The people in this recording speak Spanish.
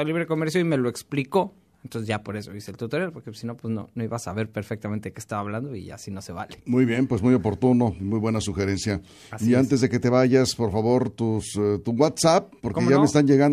de Libre Comercio y me lo explicó. Entonces ya por eso hice el tutorial, porque si no, pues no, no iba a saber perfectamente qué estaba hablando y así no se vale. Muy bien, pues muy oportuno, muy buena sugerencia. y antes de que te vayas, por favor, tus, eh, tu WhatsApp, porque ya me están llegando